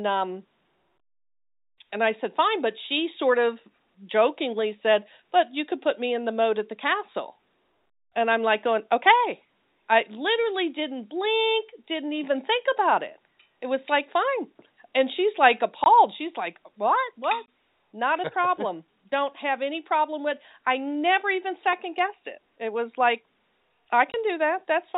um, and I said fine, but she sort of jokingly said, "But you could put me in the moat at the castle," and I'm like going, "Okay." I literally didn't blink, didn't even think about it. It was like, fine, and she's like appalled. She's like, "What? What? Not a problem. Don't have any problem with." I never even second guessed it. It was like, "I can do that. That's